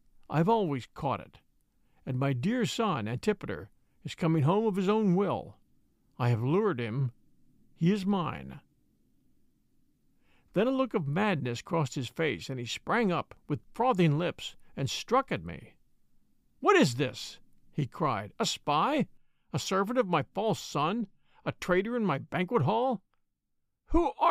I've always caught it! And my dear son, Antipater, is coming home of his own will. I have lured him. He is mine." Then a look of madness crossed his face, and he sprang up, with frothing lips, and struck at me. "What is this?" he cried. "A spy? A servant of my false son? A traitor in my banquet hall? Who are